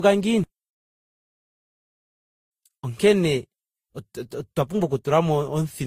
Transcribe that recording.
ngiini? Onkene otwa otwa pumbwa okutula mo omuthindo